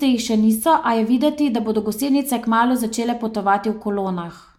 jih še niso, a je videti, da bodo gosenice kmalu začele potovati v kolonah.